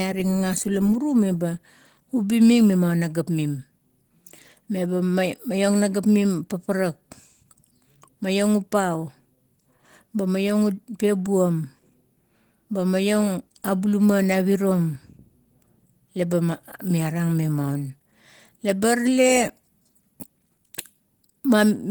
miaring gagas ula muru mela ubi ming me maun magap mim. Meba maiong nagap mim pa parak, maiong apau, maiong pebuam ba maiong a buluma na birom leba meanang me maun, leba rale, me